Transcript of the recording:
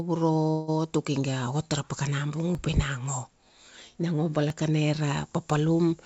uro, tuk iga ot ra pakana bung upi na ngo. Ina ngo balakane ra papalum,